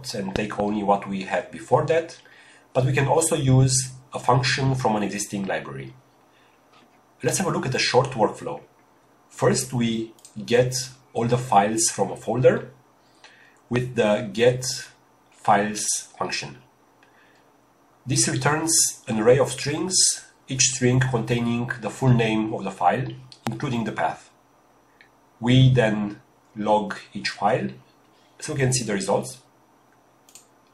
and take only what we have before that, but we can also use a function from an existing library. Let's have a look at the short workflow. First, we get all the files from a folder with the get files function. This returns an array of strings, each string containing the full name of the file, including the path. We then log each file, so we can see the results.